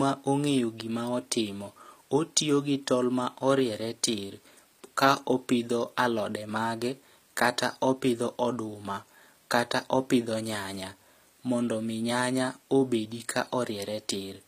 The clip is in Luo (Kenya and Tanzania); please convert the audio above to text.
ma ong'eyo gima otimo, otiyo gi tol ma oriere tir ka opidho alode mage kata opidho oduma kata opidho nyanya. Mondo mi nyanya obedi ka oriere tir.